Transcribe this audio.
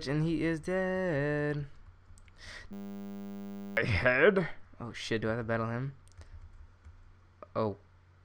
and he is dead. head. Oh shit, do I have to battle him? Oh